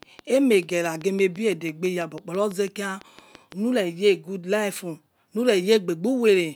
aime ghai rabil aibil aidehbe ya'abo kpa loze kha lure yele good life lure yele ai bebu uwele